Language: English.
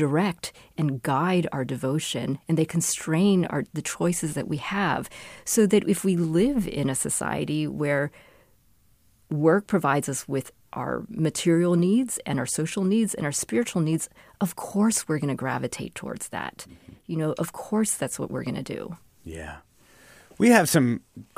direct and guide our devotion and they constrain our the choices that we have so that if we live in a society where work provides us with our material needs and our social needs and our spiritual needs, of course we're going to gravitate towards that. Mm-hmm. You know, of course that's what we're going to do. Yeah. We have some